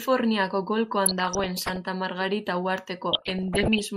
Kaliforniako golkoan dagoen Santa Margarita uharteko endemismo